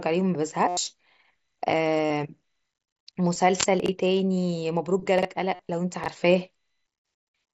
عليهم ما بزهقش آه مسلسل ايه تاني مبروك جالك قلق لو انت عارفاه